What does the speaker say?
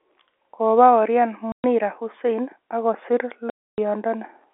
Kobaorian Munira Hussein ak kosir logoiyondoni.